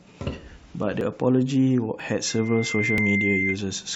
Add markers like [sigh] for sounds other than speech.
[noise] but the apology [unintelligible] had several social media users